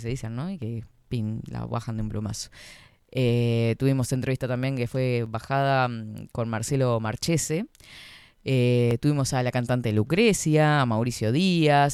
se dicen, ¿no? la bajan de un plumazo. Eh, tuvimos entrevista también que fue bajada mm, con Marcelo Marchese. Eh, tuvimos a la cantante Lucrecia, a Mauricio Díaz.